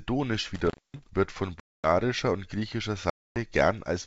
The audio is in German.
Mazedonisch wird von bulgarischer und griechischer Seite gern als